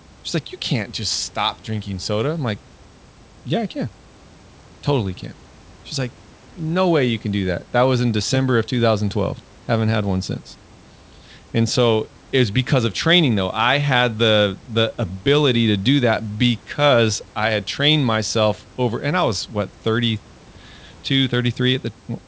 She's like, you can't just stop drinking soda. I'm like, yeah, I can. Totally can. She's like, no way you can do that. That was in December of 2012. Haven't had one since. And so it was because of training though. I had the the ability to do that because I had trained myself over and I was what 32, 33 at the